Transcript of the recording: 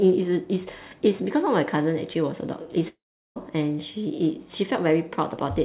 it's it's it's because one of my cousin is actually was a doc~ is and she is she felt very proud about